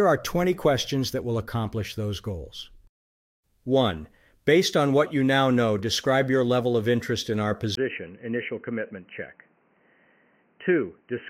are 20 questions that will accomplish those goals. 1. Based on what you now know, describe your level of interest in our position, initial commitment check. 2.